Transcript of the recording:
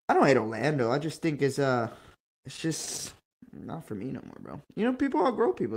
I don't hate Orlando. I just think it's uh, it's just not for me no more, bro. You know, people grow. people.